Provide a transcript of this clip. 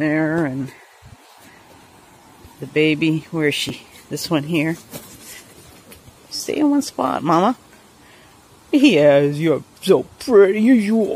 there and the baby, where is she? This one here. Stay in one spot, mama. Yes, you're so pretty you